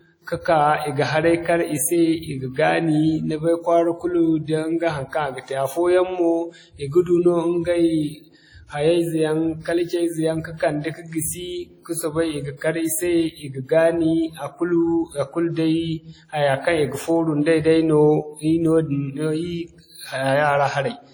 ka'ka i ga haray kar i se i ga gaani, ni bay kwaara kulu da ɲga haŋkaŋ a ga te afooyaŋ mo i ga du no ɲgay hayo izeyaŋ ka kala caize yaŋ ka'kande ka gisi ka soobay i ga kar i se i ga gaani a kulu, a kulu day haya kaŋ i ga fooru nday dayno. Ir noodin da ir hayaya ra haray